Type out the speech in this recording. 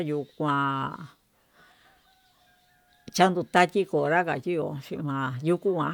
chayuu kuán chatuu chandi konra chandió yima'a yuku ma'a